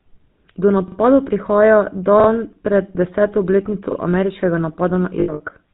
Do napadov prihaja dan pred deseto obletnico ameriškega napada na Irak.